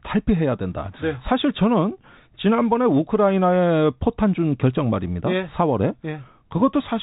탈피해야 된다. 네. 사실 저는 지난번에 우크라이나에 포탄 준 결정 말입니다. 예. 4월에. 예. 그것도